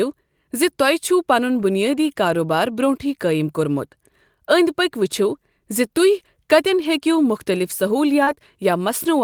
زِ توہہِ چھوٕ پنن بنیٲدی کارٕبار برونٹھٕے قٲیم كورمت، أنٛدۍ پٔكۍ وٕچِھو زِ تُہۍ کتٮ۪ن ہیٚکو مختلِف سٔہولِیات یا مصنوعات